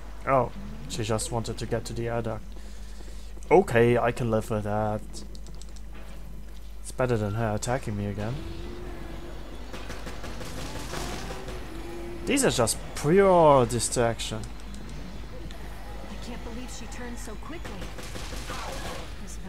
Oh, she just wanted to get to the air duct. Okay, I can live with that. It's better than her attacking me again. These are just pure distraction. I can't believe she turned so quickly. This